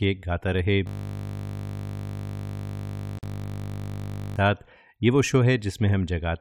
के गाता रहे साथ ये वो शो है जिसमें हम जगाते